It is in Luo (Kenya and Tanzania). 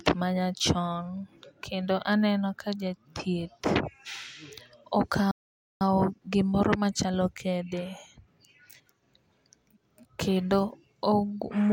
ma nya chon. Kendo aneno ka jathieth okaw gimoro machalo kede kendo omulogodo